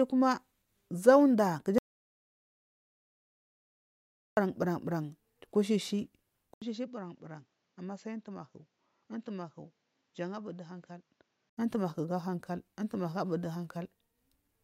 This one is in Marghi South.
kuma zuada buran buran buran kushishi kushishi buran buran ama sal t-umtumahu umtumahu jan abudu hankal umtumahu aga hankal abudu hankal